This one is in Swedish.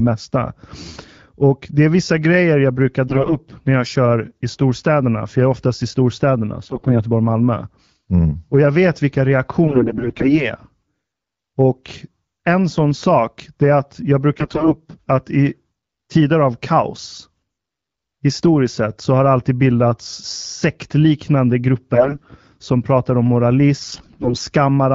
mesta. Och Det är vissa grejer jag brukar dra upp när jag kör i storstäderna, för jag är oftast i storstäderna, Stockholm, Göteborg, Malmö. Mm. Och jag vet vilka reaktioner det brukar ge. Och en sån sak det är att jag brukar ta upp att i tider av kaos, historiskt sett, så har det alltid bildats sektliknande grupper som pratar om moralism, de skammar